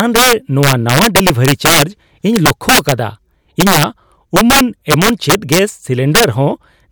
ᱨᱮ ᱱᱚᱣᱟ ᱱᱟᱶᱟ ᱰᱮᱞᱤᱵᱷᱟᱨᱤ ᱪᱟᱨᱡᱽ ᱤᱧ ᱞᱚᱠᱽᱠᱷᱳ ᱟᱠᱟᱫᱟ ᱾ ᱤᱧᱟᱹᱜ ᱩᱢᱟᱹᱱ ᱮᱢᱚᱱ ᱪᱮᱫ ᱜᱮᱥ ᱥᱤᱞᱤᱱᱰᱟᱨ ᱦᱚᱸ